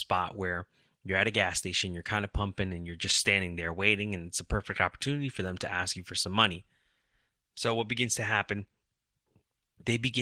spot where you're at a gas station you're kind of pumping and you're just standing there waiting and it's a perfect opportunity for them to ask you for some money so what begins to happen they begin